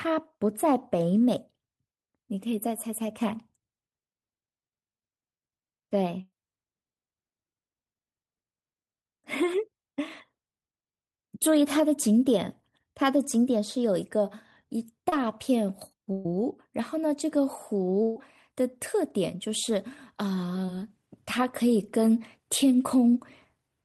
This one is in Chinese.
它不在北美，你可以再猜猜看，对。注意它的景点，它的景点是有一个一大片湖，然后呢，这个湖的特点就是，呃，它可以跟天空